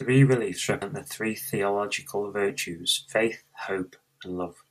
Three reliefs represent the Three theological virtues Faith, Hope, and Love.